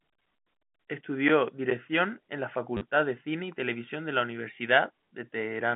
Estudió dirección en la Facultad de Cine y Televisión de la Universidad de Teherán.